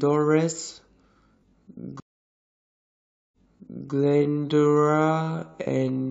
Dolores Glendora and